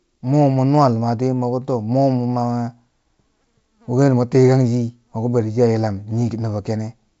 mo ma nuwa lumati moki to mo mwa wo ri mun tikang chi moki bari chiya yilam nii nobo kene,